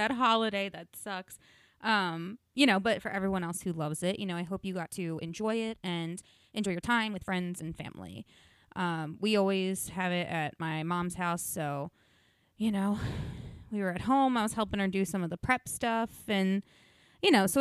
that holiday. That sucks. Um, you know, but for everyone else who loves it, you know, I hope you got to enjoy it and enjoy your time with friends and family. Um, we always have it at my mom's house, so you know, we were at home. I was helping her do some of the prep stuff and you know, so